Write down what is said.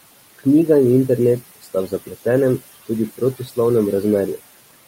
Knjiga in internet sta v zapletenem, tudi protislovnem razmerju.